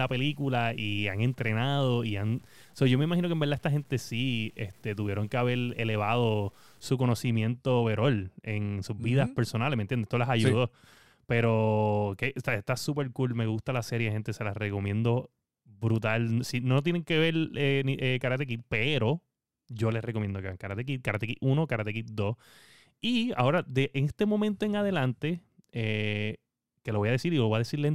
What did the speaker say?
la película y han entrenado y han... So, yo me imagino que en verdad esta gente sí este, tuvieron que haber elevado su conocimiento verol en sus vidas personales, ¿me entiendes? Esto las ayudó. Pero que, está súper cool, me gusta la serie, gente, se las recomiendo brutal. Si, no tienen que ver eh, eh, Karate Kid, pero yo les recomiendo que vean Karate Kid, Karate Kid 1, Karate Kid 2. Y ahora, de este momento en adelante, eh, que lo voy a decir y lo voy a decir